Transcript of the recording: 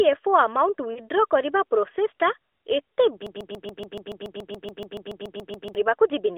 EPFO. Amount withdraw କରିବା ପ୍ରୋସେସ୍‌ଟା ଏତେ କରିବାକୁ ଯିବିନି ।